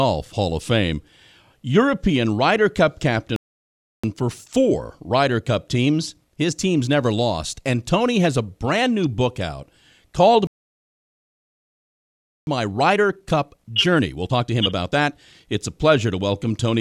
Golf Hall of Fame. European Ryder Cup captain for four Ryder Cup teams. His team's never lost. And Tony has a brand new book out called My Ryder Cup Journey. We'll talk to him about that. It's a pleasure to welcome Tony